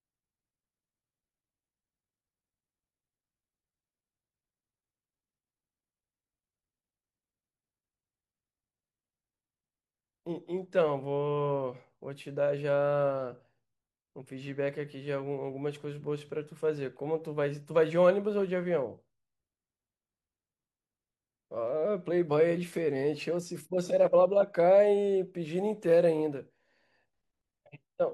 En- Então, vou, vou te dar já um feedback aqui de algum- algumas coisas boas pra tu fazer. Como tu vai? Tu vai de ônibus ou de avião? Ah, Playboy é diferente. Eu, se fosse, era BlaBlaCar e pedindo inteira ainda. Não,